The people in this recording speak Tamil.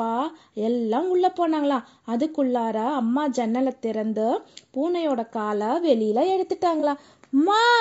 எல்லாம் உள்ளே போனாங்களாம் அதுக்குள்ளார அம்மா ஜன்னலை திறந்து பூனையோட காலை வெளியில் எடுத்துட்டாங்களாம் மா